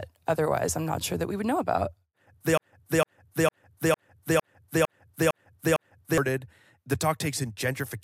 otherwise I'm not sure that we would know about. They recorded. The talk takes in gentrification,